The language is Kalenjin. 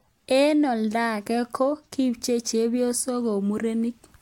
Eng olda age ko kitpche chebyosok kou murenik.